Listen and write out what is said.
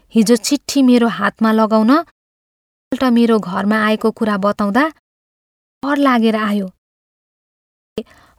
हिजो चिट्ठी मेरो हातमा लगाउन मेरो घरमा आएको कुरा बताउँदा डर लागेर आयो।